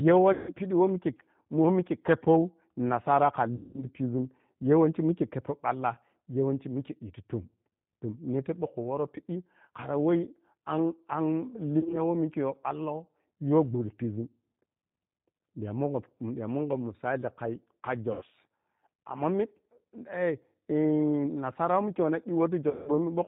Yawanci piɓɓi weh mikhe khe momi mikhe keppo nasara kha ti pizun yawanci mikhe keppo balla, yawanci mikhe ɓiti tom. toh- nite ɓoh khu wohro piɓɓi kharaweh an linya weh mikhe yoh ballo yo gbo ti pizun diya mungwo mu ɓiya mungho musali khai khai oos. Amma min eh eh nasara weh mikhe wanna ɓiyo ti jos ɓomi mokhu